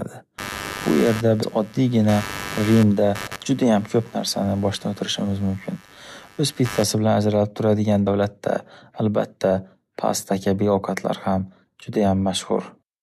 Bu yerda biz oddiygina Rimda judayam ko’p narsani boshdan o’tirishimiz mumkin. O’z pitsasi bilan ajralib turadigan davlatda albatta pasta kabi ovqatlar ham judayam mashxur.